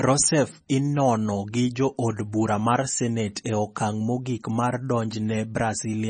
Rousseff inono gi jo od bura mar senet e okang' mogik mar donjne Brasilia